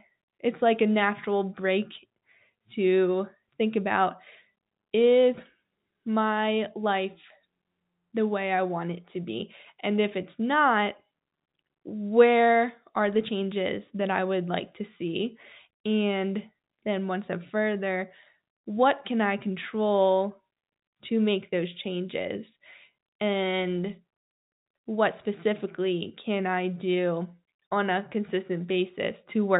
It's like a natural break to think about is my life the way I want it to be? And if it's not, where are the changes that I would like to see? And then one step further, what can I control to make those changes? And what specifically can I do on a consistent basis to work